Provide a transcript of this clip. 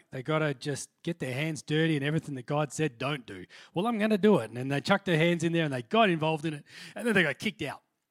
they got to just get their hands dirty and everything that God said don't do. Well, I'm going to do it. And then they chucked their hands in there and they got involved in it and then they got kicked out.